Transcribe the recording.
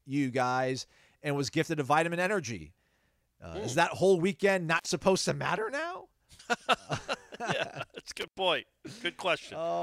you guys and was gifted a vitamin energy. Uh, Is hmm. that whole weekend not supposed to matter now? yeah, that's a good point. Good question.